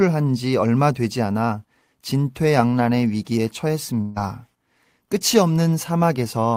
지 얼마 되지 않아 진퇴양난의 위기에 처했습니다. 끝이 없는 사막에서